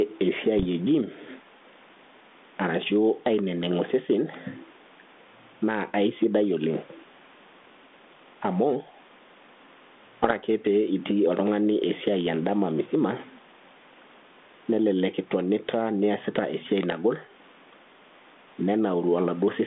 esiai ejim, arashu aineneng osesen, naa aisidai oleng'. Amu, wore ake pee itii oltungani esiai endama misima, nelelek itonita niasita esiai nagol, nenauru oladuo